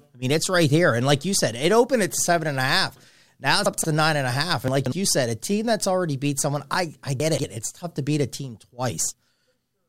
I mean, it's right here. And like you said, it opened at seven and a half. Now it's up to nine and a half. And like you said, a team that's already beat someone, I, I get it. It's tough to beat a team twice.